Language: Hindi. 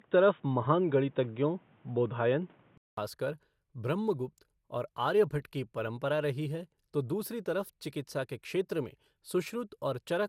तरफ़ महान गणितज्ञों बोधायन, भास्कर, ब्रह्मगुप्त और आर्यभट्ट की परंपरा रही है तो दूसरी तरफ़ चिकित्सा के क्षेत्र में सुश्रुत और चरक